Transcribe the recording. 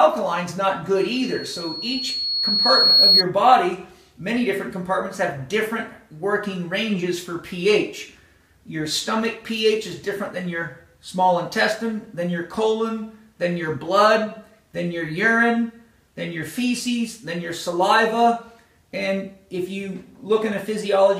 alkaline's not good either. So each compartment of your body, many different compartments have different working ranges for pH. Your stomach pH is different than your small intestine, then your colon, then your blood, then your urine, then your feces, then your saliva. And if you look in a physiology